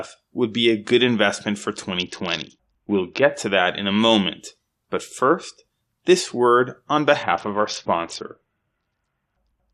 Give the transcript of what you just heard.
would be a good investment for 2020. We'll get to that in a moment, but first, this word on behalf of our sponsor.